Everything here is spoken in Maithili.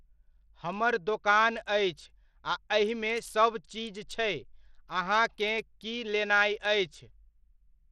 हमर दोकान अछि आ एहिमे सब चीज छै। अहाँकेँ की लेनाइ अछि?